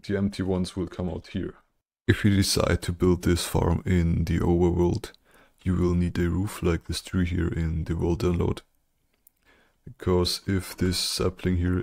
the empty ones will come out here. If you decide to build this farm in the overworld, you will need a roof like this tree here in the world download. Because if this sapling here